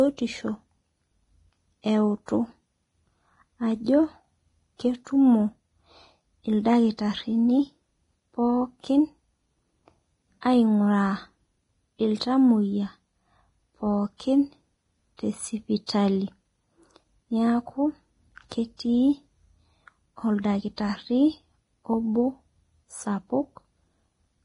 biotisho eutu. Ajo ketumo iltakitarini pookin aing'ura iltamoyia pookin te sipatali neeku keetiii oldakitari obo sapuk